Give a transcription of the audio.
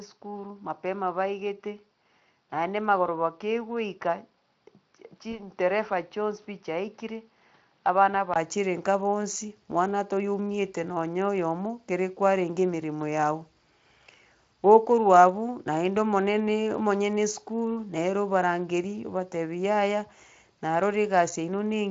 esukuru mapema baigete naende magoroba kegoika chi chindereva chionsi pi chiaikire, abana bachire nka bonsi, mwana atoyoumiete nonye oyomo kere kwarenge emeremo yago. Gokorwa abu, naende omonene omonyene esukuru nere obarangeria obatebia yaya narorire egasi yaino nengiya